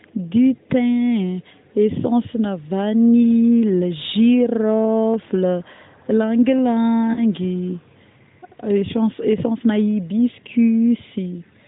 du thym, essece-na vanille, girofle, langilangy, essences essence-na hibiscusse,